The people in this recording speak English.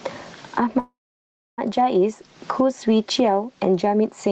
Ahmad Jais Khoo Swee Chiow and Jamit